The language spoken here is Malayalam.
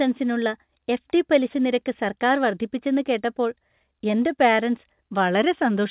സിറ്റിസൻസിനുള്ള എഫ്.ഡി. പലിശ നിരക്ക് സർക്കാർ വർദ്ധിപ്പിച്ചെന്ന് കേട്ടപ്പോൾ എന്‍റെ പെരെന്‍സ് വളരെ സന്തോഷിച്ചു.